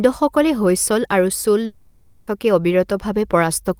পাণ্ড্যসকলে হৈসল আৰু চোল অবিৰতভাৱে পৰাস্ত